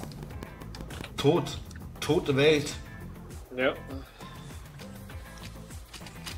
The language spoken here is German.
tot. Tote Welt. Ja.